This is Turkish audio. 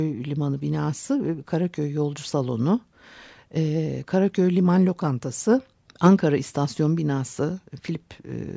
Limanı binası, Karaköy Yolcu Salonu, e, Karaköy Liman Lokantası, Ankara İstasyon Binası, Philip, e,